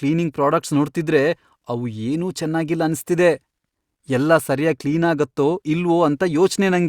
cleaning products ನೋಡ್ತಿದ್ರೆ ಅವು ಏನೂ ಚೆನಾಗಿಲ್ಲ ಅನ್ಸ್ತಿದೆ, ಎಲ್ಲ ಸರ್ಯಾಗ್ ಕ್ಲೀನಾಗತ್ತೋ ಇಲ್ವೋ ಅಂತ ಯೋಚ್ನೆ